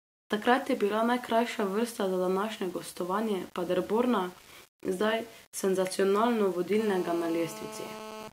Takrat je bila najkrajša vrsta za današnje gostovanje Paderborna, zdaj senzacionalno vodilnega na lestvici.